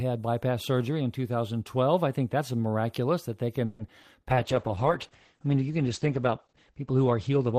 had bypass surgery in 2012. I think that's miraculous that they can patch up a heart. I mean, you can just think about people who are healed of